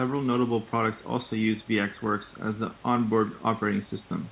Several notable products also use VxWorks as the onboard operating system.